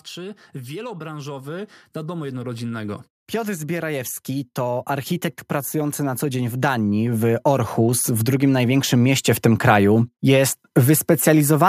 wielobranżowy dla domu jednorodzinnego. Piotr Zbierajewski to architekt pracujący na co dzień w Danii, w Orhus, w drugim największym mieście w tym kraju. Jest wyspecjalizowany